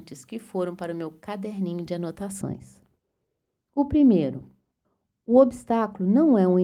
que foram para o meu caderninho de anotações. O primeiro, o obstáculo não é um